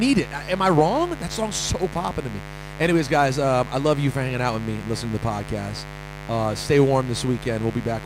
need it. Am I wrong? That song's so popping to me. Anyways, guys, um, I love you for hanging out with me and listening to the podcast. Uh, stay warm this weekend. We'll be back